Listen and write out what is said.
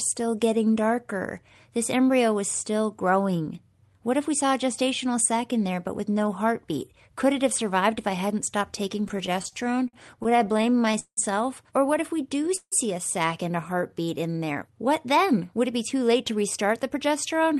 still getting darker. This embryo was still growing. What if we saw a gestational sac in there but with no heartbeat? Could it have survived if I hadn't stopped taking progesterone? Would I blame myself? Or what if we do see a sac and a heartbeat in there? What then? Would it be too late to restart the progesterone?